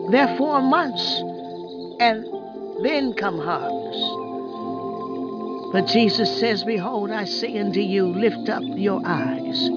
there four months, and then come harvest. But Jesus says, Behold, I say unto you, lift up your eyes